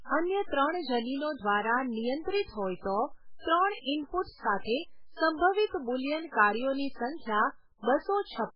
અન્ય ત્રણ જનીનો દ્વારા નિયંત્રિત હોય તો ત્રણ ઇનપુટ્સ સાથે સંભવિત બુલિયન કાર્યોની સંખ્યા બસો